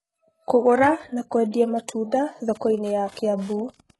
kũgũra na kwendia matunda thoko-inĩ ya Kiambu